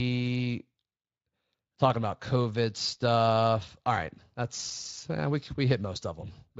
talking about COVID stuff. All right, that's eh, we we hit most of them. We